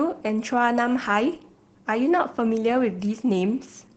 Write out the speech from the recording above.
and Chua Nam Hai are you not familiar with these names